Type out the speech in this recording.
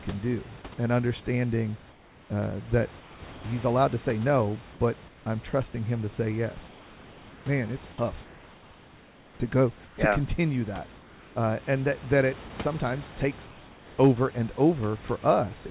can do and understanding uh, that He's allowed to say no, but I'm trusting Him to say yes. Man, it's tough to go to yeah. continue that uh, and that that it sometimes takes over and over for us.